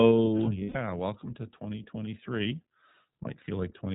So, yeah, welcome to 2023. Might feel like